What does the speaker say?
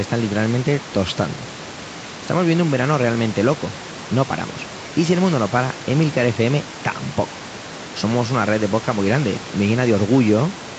están literalmente tostando. Estamos viendo un verano realmente loco. No paramos. Y si el mundo no para, Emilcar FM tampoco. Somos una red de podcast muy grande. Me llena de orgullo